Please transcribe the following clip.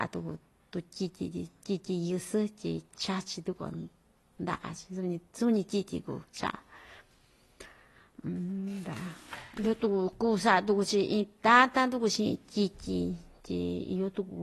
tuku tutyityi tyi tyityi yɨsɨ tyi chachi tuku‑yo nda'a‑chi suu‑ñi suu‑ñi tyityi kuu cha'a iyo tuku kuu sa'a tuku‑chi iin tatan tuku chi'in tyityi tyi iyo tuku.